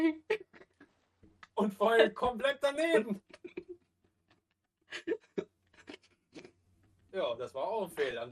Und voll komplett daneben. ja, das war auch ein Fehl an